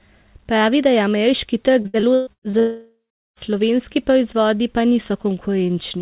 Pravi, da je ameriški trg zelo slovenski proizvodi pa niso konkurenčni.